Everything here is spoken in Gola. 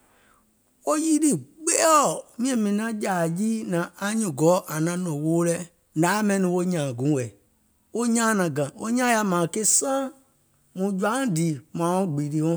wo yilì gbeeɔ̀ mìŋ jȧȧ jiii nȧȧŋ anyuùŋ gɔu ȧŋ naŋ nɔ̀ɔ̀ŋ woo lɛ̀, nàŋ yaȧ ɓɛìŋ nɔŋ wo nyààŋ guùŋ wɛɛ̀, wo nyaaŋ naŋ gȧŋ, wo nyaaŋ yaȧ nɔŋ mȧȧŋ ke saaŋ, mùŋ jɔ̀ȧuŋ dìì mȧȧŋ wɔŋ gbììlì wɔŋ,